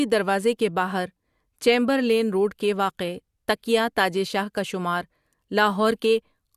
دروازے کے باہر چیمبرلین روڈ کے واقع تکیہ تاجے شاہ کا شمار لاہور کے